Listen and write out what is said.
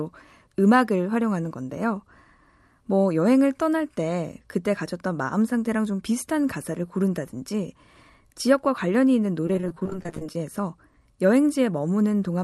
음악을 활용하는 건데요. 뭐 여행을 떠날 때 그때 가졌던 마음 상태랑 좀 비슷한 가사를 고른다든지 지역과 관련이 있는 노래를 고른다든지 해서 여행지에 머무는